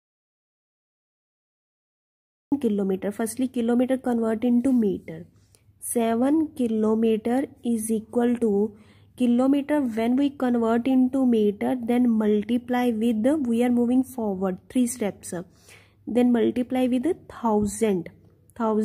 in kilometer firstly kilometer convert into meter 7 kilometer is equal to kilometer when we convert into meter then multiply with the we are moving forward three steps then multiply with the thousand thousand